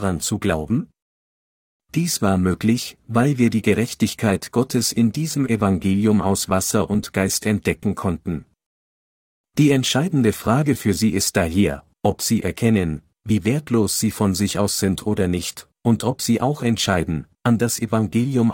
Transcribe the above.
daran zu glauben? Dies war möglich, weil wir die Gerechtigkeit Gottes in diesem Evangelium aus Wasser und Geist entdecken konnten. Die entscheidende Frage für sie ist daher, ob sie erkennen, wie wertlos sie von sich aus sind oder nicht, und ob sie auch entscheiden, an das Evangelium